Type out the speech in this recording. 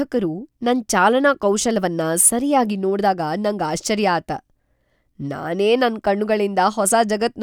ಬೋಧಕರು ನನ್ ಚಾಲನಾ ಕೌಶಲವನ್ನ ಸರಿಯಾಗಿ ನೋಡ್ದಾಗ ನಂಗ್ ಆಶ್ವರ್ಯ ಆತ. ನಾನೆ ನನ್ನ ಕಣ್ಣುಗಳಿಂದ ಹೊಸ ಜಗತ್